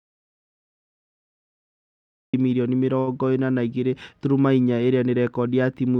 mirioni mĩrongo ĩna na igĩrĩ turuma inya iria ni rekondi ya timu